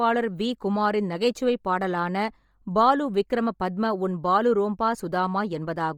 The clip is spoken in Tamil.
வி. குமாரின் நகைச்சுவை பாடலான “பாலு விக்கிர பத்ம உன் பாலு ரோம்பா சுதாமா” என்பதாகும்.